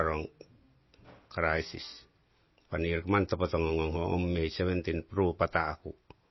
crisis. Impa nii roki manni topo tongongong ho ong may seventeen ruu pata'ku.